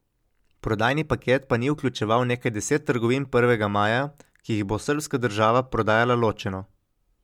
Prodajni paket pa ni vključeval nekaj deset trgovin Prvega maja, ki jih bo srbska država prodajala ločeno.